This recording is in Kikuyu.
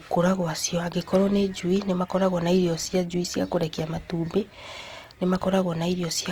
gũkũra gwacio, angĩkorwo nĩ njui, nĩ makoragwo na irio cia njui cia kũrekia matumbĩ, nĩ makoragwo na irio cia